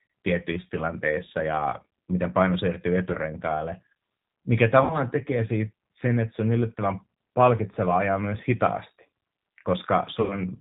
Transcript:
tietyissä tilanteissa ja miten paino siirtyy eturenkaalle, mikä tavallaan tekee siitä sen, että se on yllättävän palkitseva ajaa myös hitaasti, koska sulla on